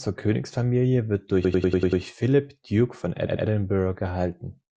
zur Königsfamilie wird durch Philip, Duke of Edinburgh, gehalten.